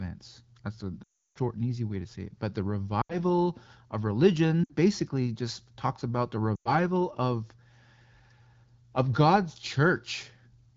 advance. That's the that's short and easy way to say it. But the revival of religion basically just talks about the revival of of God's church.